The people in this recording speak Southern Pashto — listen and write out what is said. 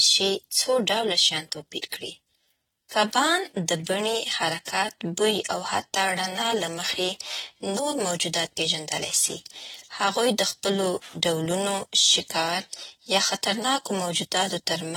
شي څو ډوله شیان توپیر کړي. کبان د بڼې، حرکت، بوی او حتی رڼا له مخې نور موجودات پېژندلای سي. هغوی د خپلو ډولونو، ښکار، یا خطرناکو موجوداتو ترمنځ